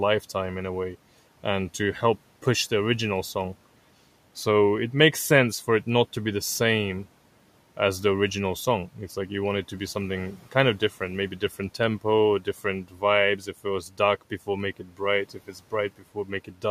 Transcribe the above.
lifetime in a way, and to help push the original song. So it makes sense for it not to be the same as the original song. It's like you want it to be something kind of different, maybe different tempo, different vibes. If it was dark before, make it bright. If it's bright before, make it